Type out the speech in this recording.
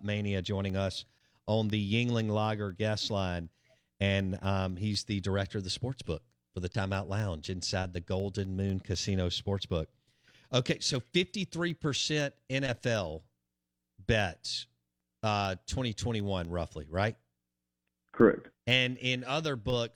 hopmania joining us on the Yuengling lager guest line and um, he's the director of the sports book for the timeout lounge inside the golden moon casino sports book okay so 53% nfl bets uh, 2021, roughly, right? Correct. And in other books